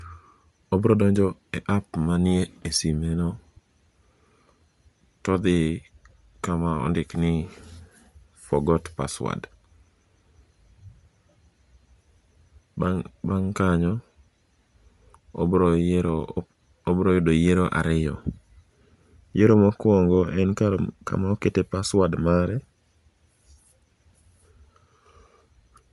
Obrodonjo e app manie e sime no, todhi kama ondik ni forgot password. Bang' kanyo, obroyudo yiero ariyo, yiero mokwongo en kama okete paswad mare.